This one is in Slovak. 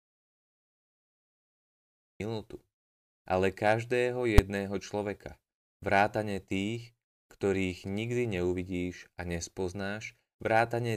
milotu, ale každého jedného človeka, vrátane tých, ktorých nikdy neuvidíš a nespoznáš, vrátane